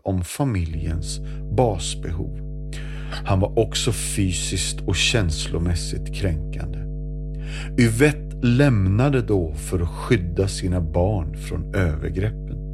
om familjens basbehov. Han var också fysiskt och känslomässigt kränkande. Yvette lämnade då för att skydda sina barn från övergreppen.